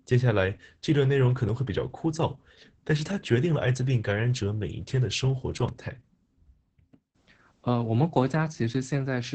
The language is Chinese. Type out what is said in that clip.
接下来这段内容可能会比较枯燥，但是它决定了艾滋病感染者每一天的生活状态。呃，我们国家其实现在是